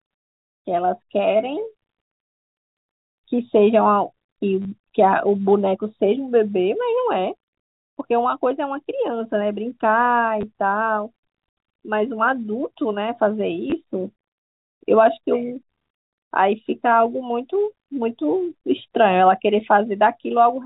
Que elas querem que seja uma, que, que a- o boneco seja um bebê, mas não é. Porque uma coisa é uma criança, né? Brincar e tal. Mas um adulto, né? Fazer isso, eu acho que o, Aí fica algo muito, muito estranho ela querer fazer daquilo algo